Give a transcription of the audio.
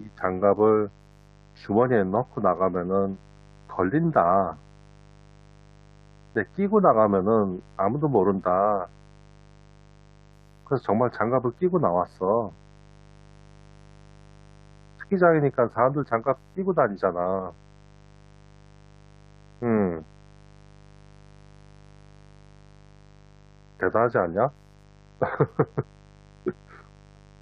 이 장갑을 주머니에 넣고 나가면은 걸린다. 근데 끼고 나가면은 아무도 모른다. 그래서 정말 장갑을 끼고 나왔어. 스키장이니까 사람들 장갑 끼고 다니잖아. 음, 대단하지 않냐?